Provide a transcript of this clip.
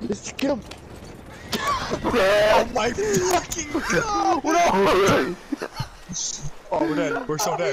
It's him. oh my fucking god! no! oh, we're dead. We're so dead.